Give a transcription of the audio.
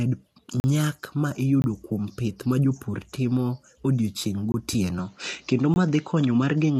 nyak ma iyudo kuom pith ma jopur timo odieochieng' gotieno. Kendo ma dhikonyo geng'o